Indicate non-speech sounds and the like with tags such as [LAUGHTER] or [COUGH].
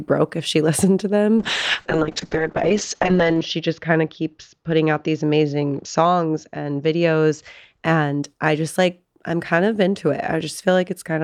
broke if she [LAUGHS] listened to them and like took their advice. And then she just kind of keeps putting out these amazing songs and videos. And I just like, I'm kind of into it. I just feel like it's kind